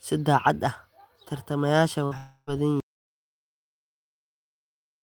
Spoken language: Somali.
Si daacad ah, tartamayaasha waxay badan